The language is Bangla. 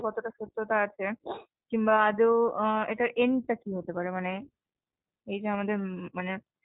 কতটা সত্যতা আছে কিংবা আদৌ আহ এটার এন্ডটা কি হতে পারে মানে এই যে আমাদের উম মানে